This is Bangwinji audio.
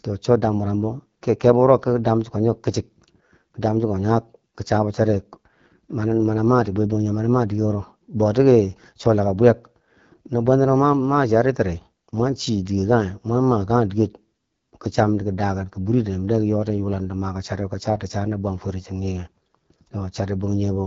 to cho dam wurambo kebo wuro ki dam cho ko nyo kichik, ki dam chiko ngak, ki cha bo chari mani mana mati bwe bangjige mani ma dike wuro boti ki sola ka buye no bwentano mama ma charitiri mun chi dike kage mun ma diker ki cham di ki dagen ki buri yimde ki yoten yulando chari to ka cha ti cha na bwam furkumero to chari banjigebo